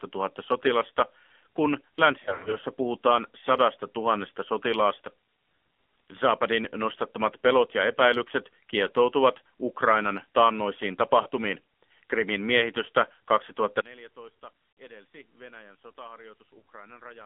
000 sotilasta, kun länsiarvioissa puhutaan sadasta tuhannesta sotilaasta. Zapadin nostattamat pelot ja epäilykset kietoutuvat Ukrainan taannoisiin tapahtumiin. Krimin miehitystä 2014 edelsi Venäjän sotaharjoitus Ukrainan rajan